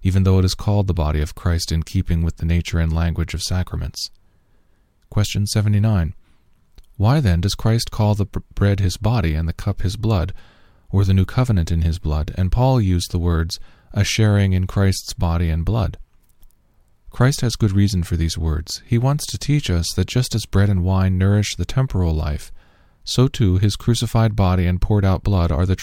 even though it is called the body of Christ in keeping with the nature and language of sacraments. Question 79. Why then does Christ call the bread his body and the cup his blood, or the new covenant in his blood, and Paul used the words, a sharing in Christ's body and blood? Christ has good reason for these words. He wants to teach us that just as bread and wine nourish the temporal life, so too his crucified body and poured out blood are the